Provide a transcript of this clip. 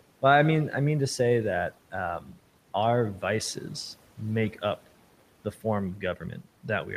well i mean i mean to say that um, our vices make up the form of government that we